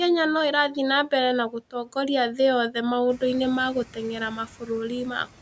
Kenya no ĩrathiĩ na mbere na gũtongoria thĩ yothe maũndũ-inĩ ma gũteng'era mabũrũri ma